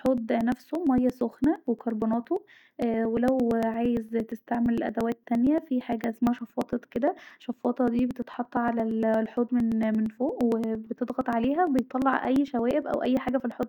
الحوض نفسه مايه سخنه بكربوناته ولو عاوز تستعمل ادوات تانيه في حاجه اسمها شفاطة كدا الشفاطه دي بتتحط علي الحوض من فوق وتتضغط عليها بتطلع اي شوائب أو اي حاجه في الحوض